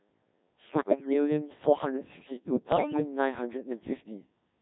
seven million four hundred sixty two thousand nine hundred and fifty